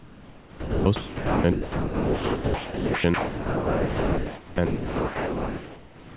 The most prominent position and